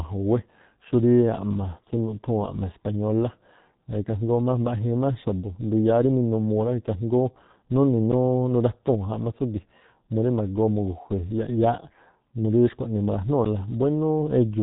ma̱ju̱wé xúrí a̱ꞌma tsú nuthúu̱n a̱ꞌma españólá a ikhaa jngóó má mbaꞌjiin má x̱abu̱ nduyáá rí minumuu rá ikhaa jngóó nuni̱ nuratuu̱n a̱ꞌma tsúgi̱ murí ma̱goo mugu̱jue̱ yaꞌyááꞌ murí xkhuaꞌnii ma̱jnúu̱la buénú edxu̱u̱